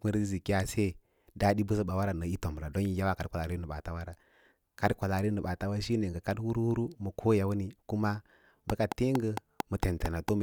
kwěěresi ki yaa se dadi bəsəɓa wara nə yí tomra don yi yawa kad kwalaari wa ma ɓaatara kad kwalaari ma bata wa shine. Ngə kad huru huru ma koyāmni kuna bəka feẽ ngə ma